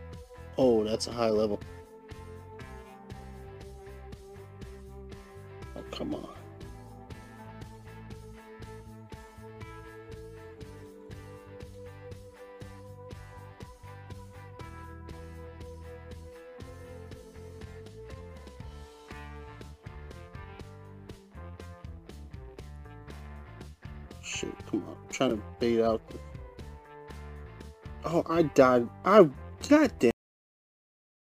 Oh, that's a high level. Oh, come on. trying to bait out. Oh, I died. I, god damn